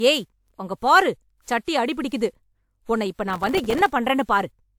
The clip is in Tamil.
ஏய் அங்க பாரு சட்டி அடி பிடிக்குது உன்னை இப்ப நான் வந்து என்ன பண்றேன்னு பாரு